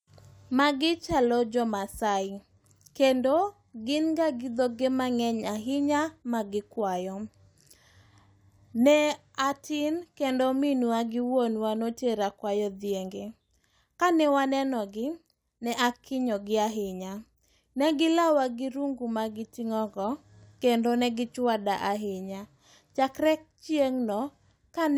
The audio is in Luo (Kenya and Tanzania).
Magi chalo jomasai. Kendo ginga gi dhoge mang'eny ainya magikwayo. Ne atin kendo minwa gi wuonwa notera kwayo dhienge ka ne wanenogi, ne akinyogi ainya negilawa gi rungu magiting'ogo kendo negichwada ainya. Chakre chieng'no kane